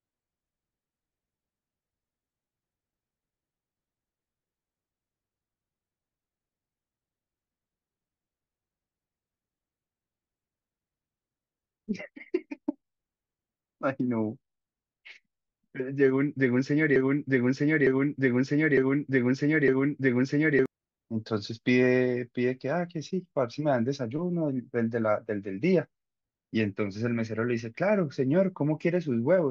ay no. Eh, Llega un, llega un señor y Entonces pide, pide que, ah, que sí, para ver si me dan desayuno del, del de la, del del día. Y entonces el mesero le dice, claro, señor, ¿cómo quiere sus huevos?